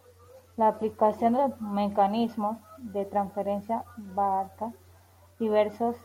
La aplicación de mecanismos de transferencia abarca diversos